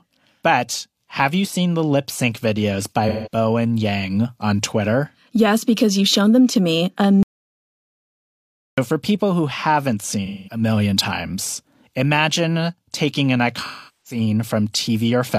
But have you seen the lip sync videos by Bowen Yang on Twitter? Yes, because you've shown them to me a for people who haven't seen million times, imagine taking an iconic scene from TV or